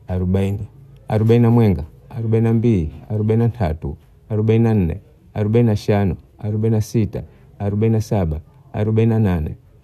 arobaini. Arobaini na mwenga, arobaini na mbili, arobaini na tatu, arobaini na nne, arobaini na shano, arobaini na sita, arobaini na saba, arobaini na nane,